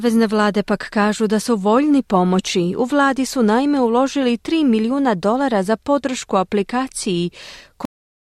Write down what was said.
savezne vlade pak kažu da su voljni pomoći. U vladi su naime uložili 3 milijuna dolara za podršku aplikaciji